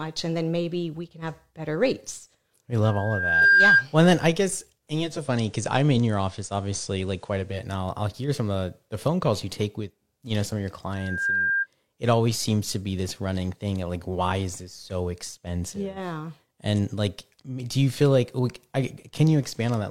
much. And then maybe we can have better rates. We love all of that. Yeah. Well, then I guess, and it's so funny because I'm in your office, obviously, like quite a bit, and I'll, I'll hear some of the, the phone calls you take with, you know, some of your clients and, it always seems to be this running thing of like why is this so expensive yeah and like do you feel like I, can you expand on that